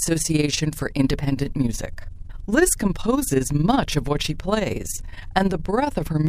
Association for Independent Music. Liz composes much of what she plays, and the breadth of her